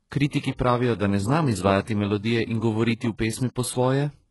Kritiki pravijo, da ne znam izvajati melodije in govoriti v pesmi po svoje?